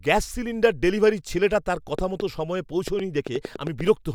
gas cylinder ডেলিভারির ছেলেটা তার কথামতো সময়ে পৌঁছয়নি দেখে আমি বিরক্ত